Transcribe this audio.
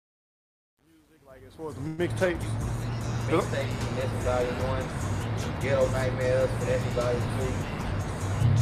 videos, music, like as far as mixtapes. Mixtapes, Finessing Volume One, Ghetto Nightmares, Finessing Volume